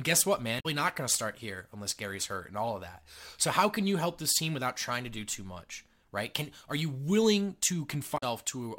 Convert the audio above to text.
guess what, man? probably not going to start here unless Gary's hurt and all of that. So how can you help this team without trying to do too much, right? Can are you willing to confine yourself to